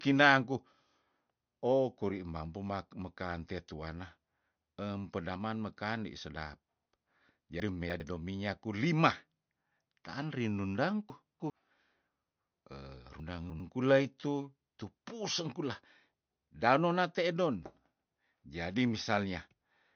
kinaanku okuri mampu mak mekan tetuana empedaman mekan ndi sedap yadem medomi nyaku lima taan rindung dangku rundang kula itu tupu sengkula dano nate edon jadi misalnya